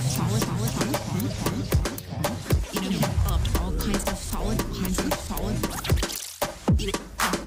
solid, solid, solid, solid, solid.